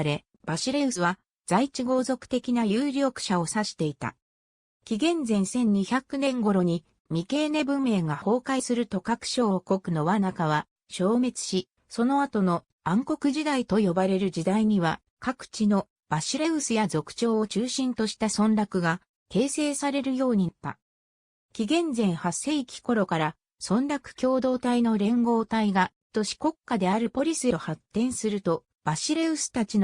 れ、バシレウスは在地豪族的な有力者を指していた。紀元前1200年頃に未経年文明が崩壊すると各小国のナカは消滅し、その後の暗黒時代と呼ばれる時代には各地のバシレウスや族長を中心とした村落が形成されるようにった。紀元前8世紀頃から村落共同体の連合体が都市国家であるポリスと発展すると、バシレウスたち